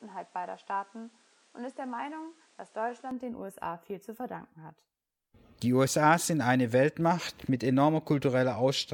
beider Staaten und ist der Meinung, dass Deutschland den USA viel zu verdanken hat. Die USA sind eine Weltmacht mit enormer kultureller